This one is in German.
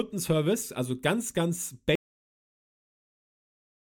Kundenservice, also ganz, ganz